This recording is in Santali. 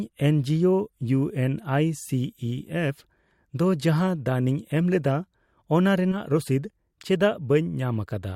NGO U N I C E F ᱫᱚ ᱡᱟᱦᱟᱸ ᱫᱟᱱᱤᱧ ᱮᱢᱞᱮᱫᱟ ᱚᱱᱟ ᱨᱮᱱᱟᱜ ᱨᱚᱥᱤᱫ ᱪᱮᱫᱟᱜ ᱵᱟᱹᱧ ᱧᱟᱢ ᱟᱠᱟᱫᱟ?